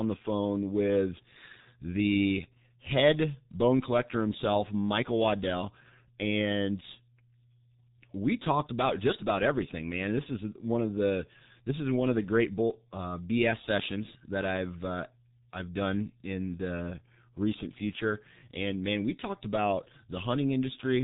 on the phone with the head bone collector himself, Michael Waddell, and we talked about just about everything, man. This is one of the this is one of the great bull, uh, BS sessions that I've uh, I've done in the recent future. And man, we talked about the hunting industry.